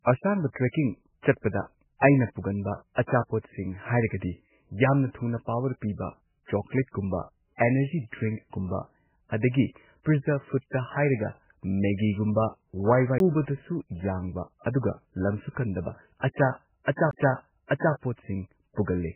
ꯑꯁꯥꯡꯕ ꯇ꯭ꯔꯦꯀꯤꯡ ꯆꯠꯄꯗ ꯑꯩꯅ ꯄꯨꯒꯟꯕ ꯑꯆꯥꯄꯣꯠꯁꯤꯡ ꯍꯥꯏꯔꯒꯗꯤ ꯌꯥꯝꯅ ꯊꯨꯅ ꯄꯥꯋꯔ ꯄꯤꯕ ꯆꯣꯀ꯭ꯂꯦꯠꯀꯨꯝꯕ ꯑꯦꯅꯔꯖꯤ ꯗ꯭ꯔꯤꯡꯛꯀꯨꯝꯕ ꯑꯗꯒꯤ ꯄ꯭ꯔꯤꯖꯔꯚ ꯐꯨꯗꯇ ꯍꯥꯏꯔꯒ ꯃꯦꯒꯤꯒꯨꯝꯕ ꯋꯥꯏ ꯄꯨꯕꯗꯁꯨ ꯌꯥꯡꯕ ꯑꯗꯨꯒ ꯂꯝꯁꯨ ꯀꯟꯗꯕ ꯑꯆꯥ ꯑꯆꯥꯄꯣꯠꯁꯤꯡ ꯄꯨꯒꯜꯂꯦ